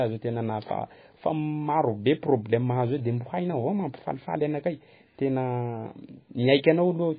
aza aho tena nafa- fa maro be problème azo eo de mbo hainao avao mampifalifaly anakahy, tena mihaiky anao aloha aho